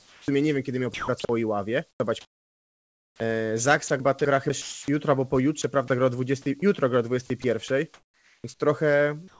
więc w sumie nie wiem, kiedy miał popracować po Iławie. E, Zaksa gra chyba też jutro bo pojutrze, prawda, gra o 20, jutro gra o 21, więc trochę